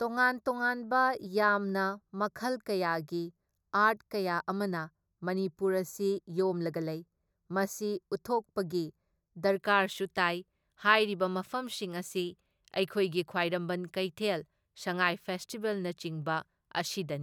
ꯇꯣꯉꯥꯟ ꯇꯣꯉꯥꯟꯕ ꯌꯥꯝꯅ ꯃꯈꯜ ꯀꯌꯥꯒꯤ ꯑꯥꯔꯠ ꯀꯌꯥ ꯑꯃꯅ ꯃꯅꯤꯄꯨꯔ ꯑꯁꯤ ꯌꯣꯝꯂꯒ ꯂꯩ꯫ ꯃꯁꯤ ꯎꯠꯊꯣꯛꯄꯒꯤ ꯗꯔꯀꯥꯔꯁꯨ ꯇꯥꯏ, ꯍꯥꯏꯔꯤꯕ ꯃꯐꯝꯁꯤꯡ ꯑꯁꯤ ꯑꯩꯈꯣꯏꯒꯤ ꯈ꯭ꯋꯥꯏꯔꯝꯕꯟ ꯀꯩꯊꯦꯜ, ꯁꯉꯥꯏ ꯐꯦꯁꯇꯤꯕꯦꯜꯅꯆꯤꯡꯕ ꯑꯁꯤꯗꯅꯤ꯫